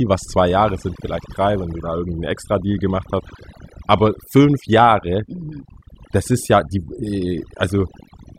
was zwei Jahre sind, vielleicht drei, wenn du da irgendeinen extra Deal gemacht hast, aber fünf Jahre, mhm. das ist ja die, äh, also,